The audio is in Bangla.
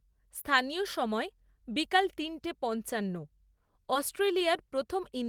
স্থানীয় সময় বিকাল, তিনটে, পঞ্চান্ন, অস্ট্রেলিয়ার প্রথম,